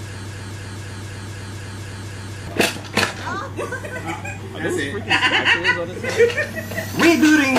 Rebooting!